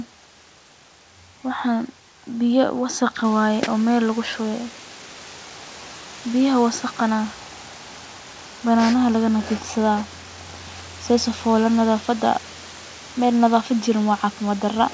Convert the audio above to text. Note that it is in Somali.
clean waxan biya wasaqe waye oo Mel lugu shube, biyaha wasaqana bananaha laga nadiifsada say sifole nadaafada, Mel nadaafad jirin waa caafimad dara